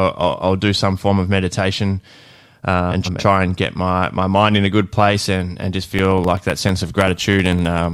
I'll, I'll, do some form of meditation um, and try and get my, my mind in a good place and, and just feel like that sense of gratitude and um,